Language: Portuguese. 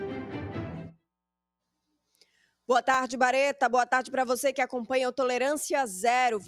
Boa tarde, Bareta. Boa tarde para você que acompanha o Tolerância Zero.